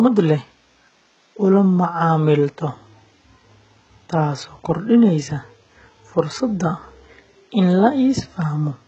leh ula macaamilto, taasoo kordhinaysa fursadda in la is fahmo,